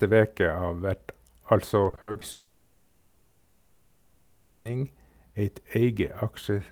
veke av vert altså høgskulen eining, eit eige